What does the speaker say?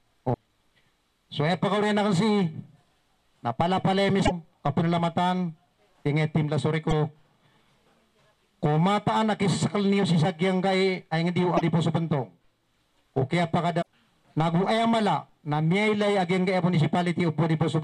So, ay eh, pagkawin na kasi, emis kapunlamatan, eh, team tim sorry ko, Kumataan na kisakal niyo si Sagyang kay ay hindi abo di po sa bantong. O kaya pa kadar naguayamala, na miyaylay agin kaya municipality upo di po